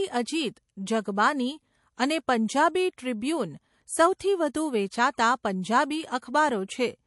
અજીત, જગબાની અને પંજાબી ટ્રિબ્યુન સૌથી વધુ વેચાતા પંજાબી અખબારો છે,